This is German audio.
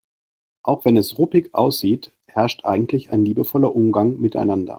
Auch wenn es ruppig aussieht, herrscht eigentlich ein liebevoller Umgang miteinander.